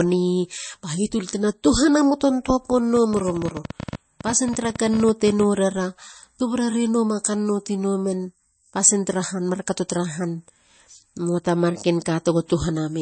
poni ba hitul tena tuhana moton tua pon no murimuri. Pasin tra kannou te nowera ra. tuburare nou ma kannou ti nowe men. pasin tra han. mar kato tra han. Moata marken ka tego tuhana me